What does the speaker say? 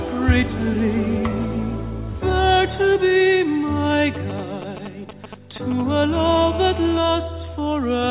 discreetly. There to be my guide to a love that lasts